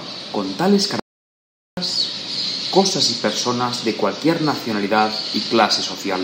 con tales cosas y personas de cualquier nacionalidad y clase social.